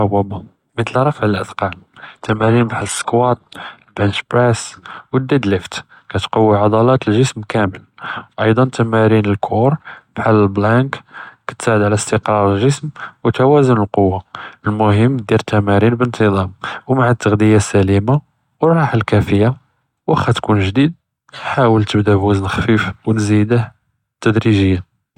אֶל-מֻקַאוּמָה מִתַּל תַּמָארִין רָפְעּ אֶל-אֻתְחָאל, תַּמָארִין בְּחַאל סְקוּאט, פַּאנְץ' פַּאנְס וְדֶד לִיפְט כַתְקַווִי עֻדְלַאת אֶל-גִּסְד כָּאמֵל, כַתְקַווִי עֻדְלַאת אֶל-גִּסְד כָּאמֵל וְאַיְצָא תַּמָארִין אֶל-קוֹר בְּחַאל אֶל-פְּלַאנְק תְּסַעֵד עַל אִסְתִקְרַאר אֶל-גִּסְד וְתַוַאזוּן אֶל-קּוּוָה. אֶל-מֻהִים דִּיר תַּמָארִין בְּאִינְתִזַאמ וּמַעַא אֶל-תַغְדִיָה אֶל-סַלִימָה וְאֶל-רַاحָה אֶל-קָאפִיָּה, חָא כֻּנְת גְּדִיד חַאוּל תַּבְּדָא בְּרִיתְם חָפִיף וְתַזִידוֹ תַּדְרִיגִיָאנִיָּה